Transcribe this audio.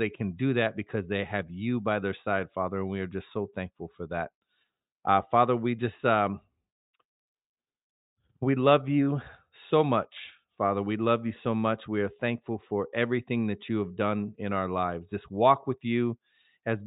they can do that because they have you by their side father and we are just so thankful for that uh, father we just um, we love you so much father we love you so much we are thankful for everything that you have done in our lives this walk with you has